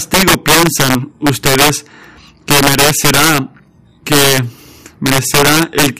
castigo piensan ustedes que merecerá que merecerá el,